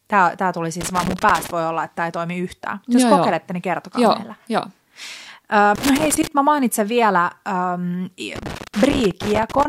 Tämä, tämä tuli siis vaan mun päästä, voi olla, että tämä ei toimi yhtään. Jos joo, kokeilette, joo. niin kertokaa joo, meillä. Joo. No hei, sit mä mainitsen vielä ähm, briikiekon,